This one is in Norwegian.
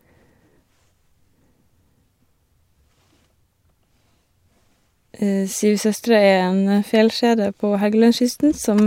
Syv søstre er en fjellkjede på Helgelandskysten